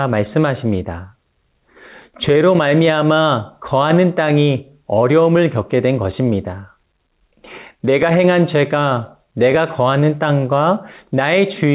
말씀하십니다. 죄로 말미암아 거하는 땅이 어려움을 겪게 된 것입니다. 내가 행한 죄가 내가 거하는 땅과 나의